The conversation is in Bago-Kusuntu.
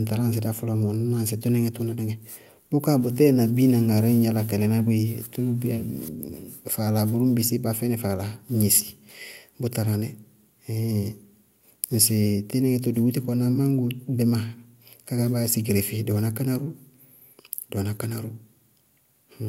ŋ talá ŋsɩ dá fɔlɔɔ mɔɔ ŋñ ná ŋsɩ tínɩŋɛ tʋná níŋɛ, bʋká bʋtɛɛ na biina ŋarɩí ŋñ yála ka lɛná boéé, tíwɔ bia faala bʋrʋ ñŋ bisíi bá fɛnɩ faala, ñ gnesi bʋ tala ní. ŋsɩ tínɩŋɛ tʋ dɩ búti kaná máñgo bɛmáa, kakaá baa yáa sɩ gireefée, dɩ wɛná káná ró, dɩ wɛná káná ró,